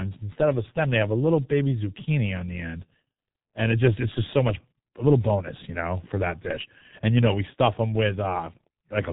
ones. Instead of a stem, they have a little baby zucchini on the end. And it just, it's just so much, a little bonus, you know, for that dish. And, you know, we stuff them with uh, like a